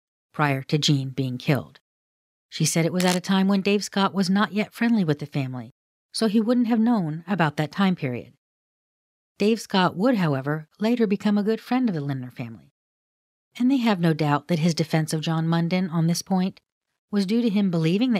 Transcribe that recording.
prior to Gene being killed. She said it was at a time when Dave Scott was not yet friendly with the family, so he wouldn't have known about that time period. Dave Scott would, however, later become a good friend of the Lindner family. And they have no doubt that his defense of John Munden on this point was due to him believing that